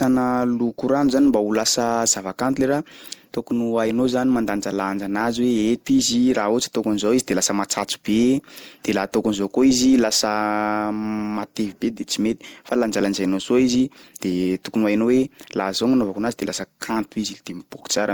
lokorano zany mba ho lasa zavakanto le raha, tokony ho hainao zany mandajalanja anazy hoe eto izy raha ohatry hoe ataoko an'izao izy de lasa matsatso be de laha ataoko an'izao koa izy lasa matevy be de tsy mety fa lanjalanjainao soa izy de tokony ho hainao hoe laha zao gn'anaovako anazy de lasa kanto izy de miboaky tsara